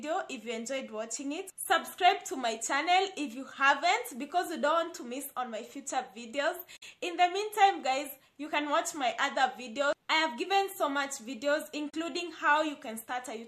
video if you enjoyed watching it subscribe to my channel if you haven't because you don't want to miss on my future videos in the meantime guys you can watch my other videos I have given so much videos including how you can start a